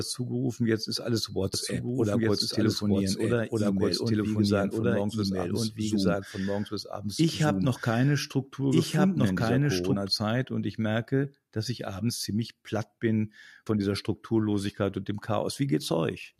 was zugerufen, jetzt ist alles WhatsApp oder kurz telefonieren oder E-Mail und wie gesagt von morgens bis abends Zoom. Ich habe noch keine Struktur gefunden in dieser Corona-Zeit und ich merke, dass ich abends ziemlich platt bin von dieser Strukturlosigkeit und dem Chaos. Wie geht's euch?